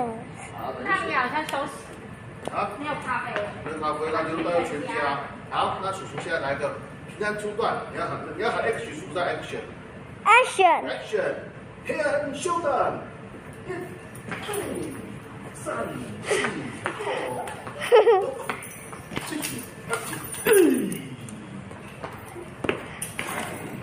那你好像休息。啊，你有咖啡？有咖啡，那就都要好，那叔叔现在来一个平安初段，你要喊你要喊 action，叔叔再来 action。action。action。嘿，很秀的。一、二、三、四、五。